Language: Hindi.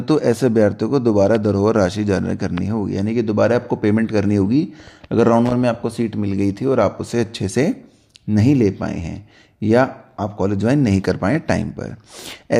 परंतु ऐसे अभ्यर्थियों को दोबारा धरोहर राशि जारी करनी होगी यानी कि दोबारा आपको पेमेंट करनी होगी अगर राउंड वन में आपको सीट मिल गई थी और आप उसे अच्छे से नहीं ले पाए हैं या आप कॉलेज ज्वाइन नहीं कर पाए टाइम पर